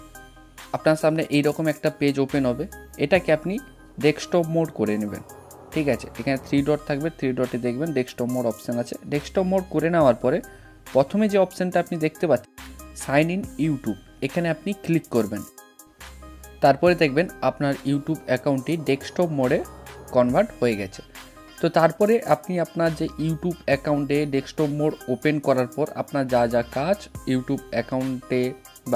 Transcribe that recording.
আপনার সামনে এইরকম একটা পেজ ওপেন হবে এটাকে আপনি ডেস্কটপ মোড করে নেবেন ঠিক আছে এখানে থ্রি ডট থাকবে থ্রি ডটে দেখবেন ডেস্কটপ মোড অপশান আছে ডেস্কটপ মোড করে নেওয়ার পরে প্রথমে যে অপশানটা আপনি দেখতে পাচ্ছেন সাইন ইন ইউটিউব এখানে আপনি ক্লিক করবেন তারপরে দেখবেন আপনার ইউটিউব অ্যাকাউন্টটি ডেস্কটপ মোডে কনভার্ট হয়ে গেছে তো তারপরে আপনি আপনার যে ইউটিউব অ্যাকাউন্টে ডেস্কটপ মোড ওপেন করার পর আপনার যা যা কাজ ইউটিউব অ্যাকাউন্টে বা